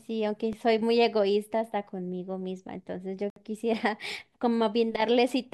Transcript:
sí, aunque soy muy egoísta hasta conmigo misma, entonces yo quisiera como más bien darle citas